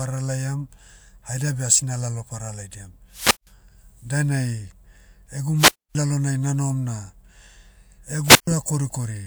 parara laiam, haidia beh asnalalo para laidiam. Dainai, egu lalonai nanohom na, egu ura korikori,